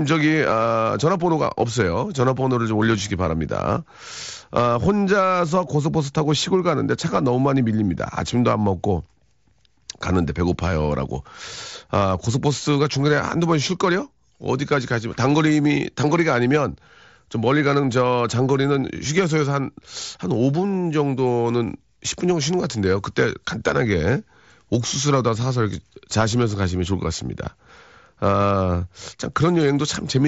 저기, 아, 전화번호가 없어요. 전화번호를 좀 올려주시기 바랍니다. 아, 혼자서 고속버스 타고 시골 가는데 차가 너무 많이 밀립니다. 아침도 안 먹고 가는데 배고파요라고. 아 고속버스가 중간에 한두 번 쉴 거려? 어디까지 가지 단거리미 단거리가 아니면 좀 멀리 가는 저 장거리는 휴게소에서 한한 한 5분 정도는 10분 정도 쉬는 것 같은데요. 그때 간단하게 옥수수라도 사서 이렇게 자시면서 가시면 좋을 것 같습니다. 아, 참 그런 여행도 참